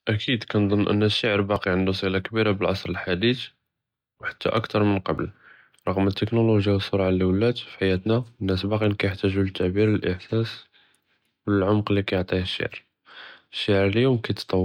אכּיד, כנתעד אןשו אִלששעהר באקי ענדו צִלֶה כְּבִיר בּאלעָסר אלחדִית, ו חתה אכתר מן קבל, רג'ם אלטכּנוֹלוגיה ו אלסֻרעה אלי ולט פי חייאתנא, אלנאס באקִין כיתחתאגו לתעבּיר ו אלחְסאס ללְעְמַק אללי כיעְטיה אלששעהר. אלששעהר אליום כיתתַוַר,